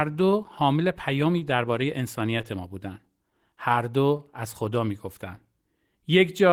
دو حامل پیامی درباره انسانیت ما بودن. هر دو از خدا میگفتن. یک